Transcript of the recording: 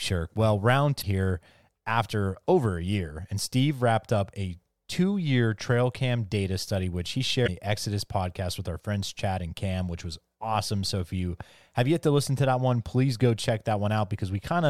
Shirk. Well, round here after over a year, and Steve wrapped up a two year trail cam data study, which he shared the Exodus podcast with our friends Chad and Cam, which was awesome. So if you have yet to listen to that one, please go check that one out because we kind